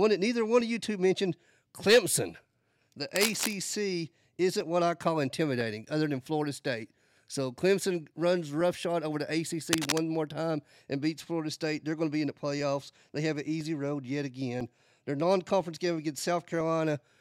one that neither one of you two mentioned, Clemson. The ACC isn't what I call intimidating, other than Florida State. So Clemson runs roughshod over the ACC one more time and beats Florida State. They're going to be in the playoffs. They have an easy road yet again. Their non-conference game against South Carolina